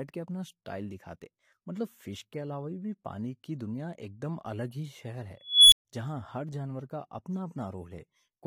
بیٹھ کے اپنا سٹائل دکھاتے۔ مطلب فش کے علاوہ بھی پانی کی دنیا اگدھم الگ ہی شہر ہے جہاں ہر جانور کا اپنا اپنا رول ہے،